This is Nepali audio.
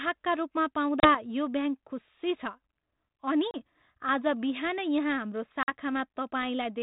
ग्राहकका रूपमा पाउँदा यो ब्याङ्क खुसी छ अनि आज बिहानै यहाँ हाम्रो शाखामा तपाईँलाई